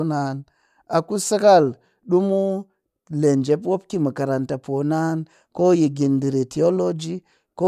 naan aku sakal ɗimu le njep mop ki makaranta poonaan ko yi gindiri theology ko